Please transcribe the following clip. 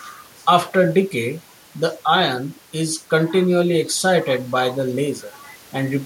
After decay, the ion is continually excited by the laser and